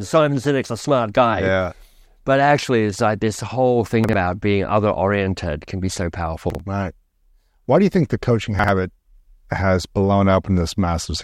Simon Sinek's a smart guy. Yeah. But actually, it's like this whole thing about being other oriented can be so powerful. Right. Why do you think the coaching habit has blown up in this massive